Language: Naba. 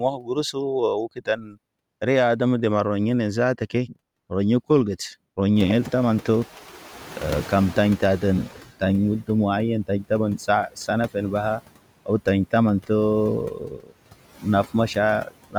guwa̰ gursu tu wu wokitan, riyadem de mara yene zaata ke rɔye rɔye el tama to. Eh kam taɲ taden taɲ udu mwa yen taɲ taben sa sanafen baha. Utaɲ taman too naf maʃa,